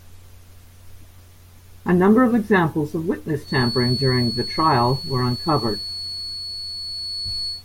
A number of examples of witness tampering during the trial were uncovered.